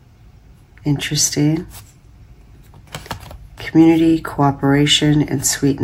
Interesting. Community, cooperation, and